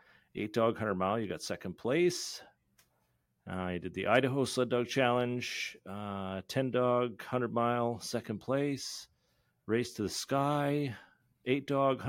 eight dog hundred mile. You got second place. I did the Idaho Sled Dog Challenge, uh, 10 dog, 100 mile, second place. Race to the Sky, 8 dog, 100